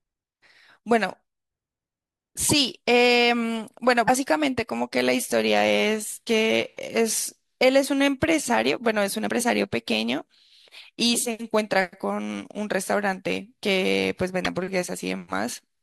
Bueno, Sí, em, bueno, básicamente como que la historia es que es, él es un empresario, bueno, es un empresario pequeño y se encuentra con un restaurante que pues vende hamburguesas y demás.